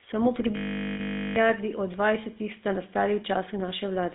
Samo približno milijardi od dvajsetih sta nastali v času naše vlade.